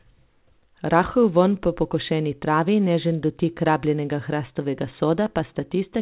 Rahel vonj po pokošeni travi in nežen dotik rabljenega hrastovega soda pa sta tista,